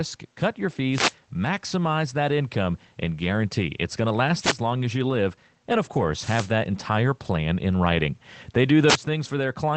risk, cut your fees, maximize that income and guarantee it's going to last as long as you live. And of course, have that entire plan in writing. They do those things for their